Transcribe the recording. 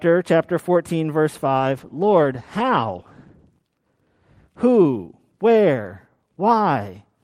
chapter 14, verse 5, Lord, how? Who? Where? Why?